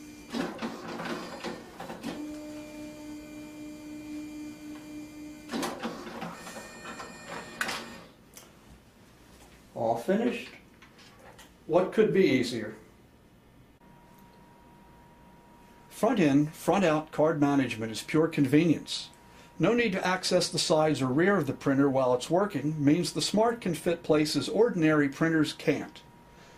finished. What could be easier? Front-in, front-out card management is pure convenience. No need to access the sides or rear of the printer while it's working means the Smart can fit places ordinary printers can't.